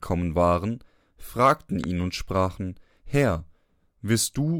waren, fragten ihn und sprachen, Herr, wirst du